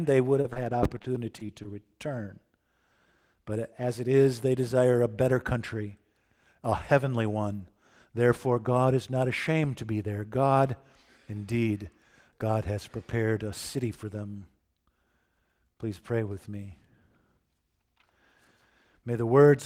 they would have had opportunity to return. But as it is, they desire a better country, a heavenly one. Therefore, God is not ashamed to be there. God, indeed, God has prepared a city for them. Please pray with me. May the words